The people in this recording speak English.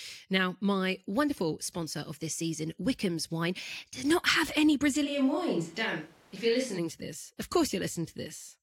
Now, my wonderful sponsor of this season, Wickham's Wine, does not have any Brazilian wines. Dan, if you're listening to this, of course you're listening to this.